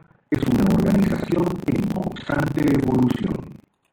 es una organización en constante evolución.